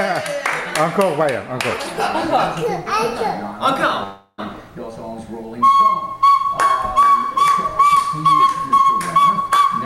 Encore, Bayan, encore. Encore. Encore. Your song's Rolling Stone.